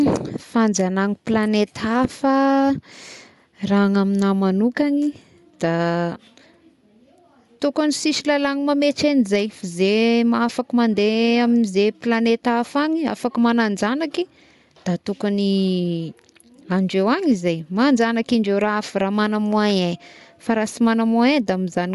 Fanjanahagna planeta hafa ,raha gny aminà manokagny da tokogny sisy lalàgna mametry an'izay f'izay mahafaka mandeha amin'izay planeta hafa agny, afaky magnanjanaky da tokogny andreo agny izay, manjagnaky indreo raha afa raha magna moyen fa raha sy magna moyen da mijagnona